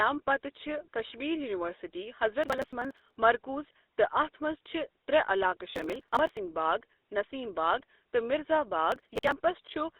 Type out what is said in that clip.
قیام پتہٕ چھ کشمیٖر یونِوَرسِٹی، ، حضرت بَلس منٛز مرکوٗز تہٕ اتھ مَنٛز چھِ ترٛے علاقہٕ شٲمل امر سنگھ باغ، نسیم باغ تہٕ مرزا باغ یہِ کیمپس چھ